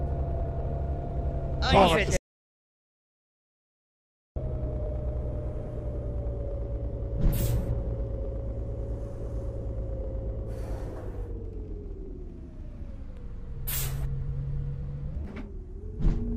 Boah, der